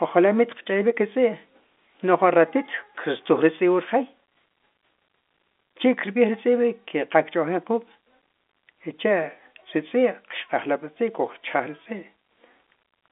ojala' mitqch'eyb'ik ri tz'i' nu'j ju ratit kirstuj ri tz'i' wu rjeey che kirb'iij ri tz'i' ri' ke qa kch'ojnik quk' sicha' ri tz'i' qxqajlab' ri tz'i' kuj rchjaj ri tz'i'